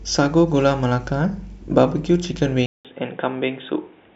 Sago Gula Melaka Barbecue Chicken Wings and Kambing Soup